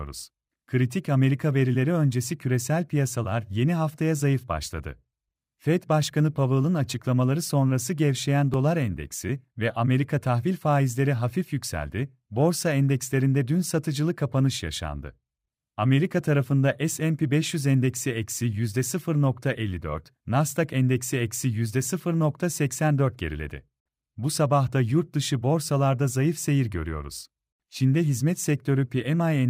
Kritik Amerika verileri öncesi küresel piyasalar yeni haftaya zayıf başladı. Fed Başkanı Powell'ın açıklamaları sonrası gevşeyen dolar endeksi ve Amerika tahvil faizleri hafif yükseldi, borsa endekslerinde dün satıcılı kapanış yaşandı. Amerika tarafında S&P 500 endeksi eksi %0.54, Nasdaq endeksi eksi %0.84 geriledi. Bu sabah da yurt dışı borsalarda zayıf seyir görüyoruz. Çin'de hizmet sektörü PMI